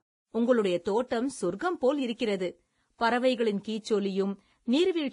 உங்களுடைய தோட்டம் சொர்க்கம் போல் இருக்கிறது. பறவைகளின் கீச்சொலியும், நீர்வீழ்ச்சியின்